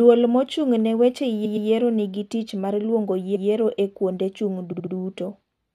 Duol mochung' ne weche yiero nigi tich mar luongo yuiro e kuonde chung' duto.